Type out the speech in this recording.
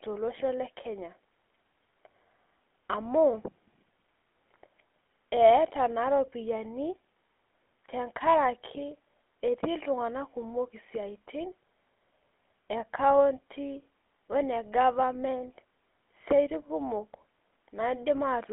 tolosho le Kenya. Amu, eeta naa ropiyiani tenkaraki etii iltung'anak kumok isiaitin, ekaunti one government isiaitin kumok naidim